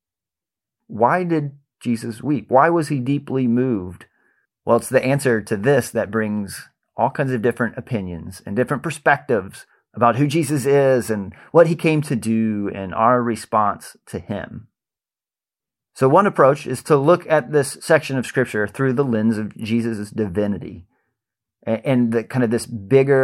Why did Jesus weep? Why was he deeply moved? Well, it's the answer to this that brings all kinds of different opinions and different perspectives about who Jesus is and what he came to do and our response to him. So, one approach is to look at this section of scripture through the lens of Jesus' divinity and the kind of this bigger